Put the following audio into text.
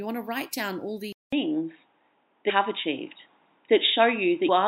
want to write down all these things that have achieved that show you that are